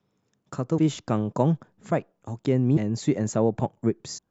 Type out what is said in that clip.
Cuttlefish Kang Kong Fried Hokkien Mee and sweet and sour pork ribs